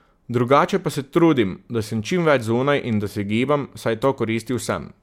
Drugače pa se trudim, da sem čim več zunaj in da se gibam, saj to koristi vsem.